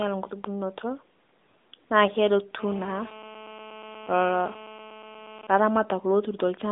nkutubulunotoo naa keretu naa lolo laramatak loturuto